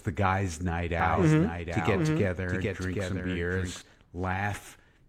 the guys' night out mm-hmm. to get together, drink some beers, laugh,